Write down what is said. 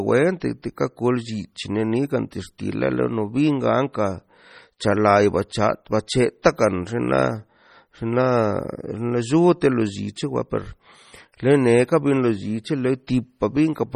diikaꞌ wa lluu paka llich pachita pachau lo lonia lo de waka llichile la lo chi mi chumbroi